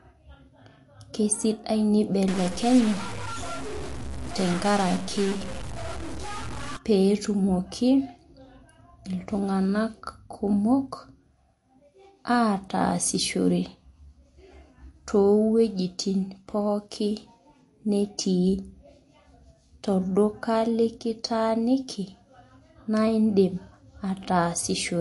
kaisidai neibelekenye te nkaraki pee etumoki ltunganak kumok aatasishore too wuejitin pookin netii too lduka likitaaniki naa idim ataasishore